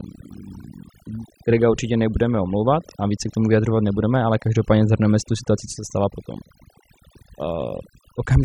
Grega určitě nebudeme omlouvat a více k tomu vyjadřovat nebudeme, ale každopádně zhrneme si tu situaci, co se stala potom. Uh, okamžitě